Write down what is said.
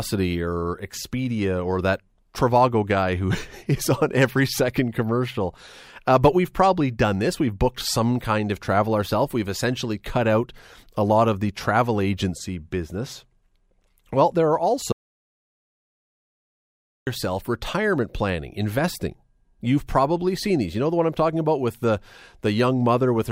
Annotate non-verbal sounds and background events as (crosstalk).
or Expedia or that Trivago guy who (laughs) is on every second commercial. Uh, but we've probably done this. We've booked some kind of travel ourselves. We've essentially cut out a lot of the travel agency business. Well, there are also yourself retirement planning, investing, You've probably seen these. You know the one I'm talking about with the, the young mother with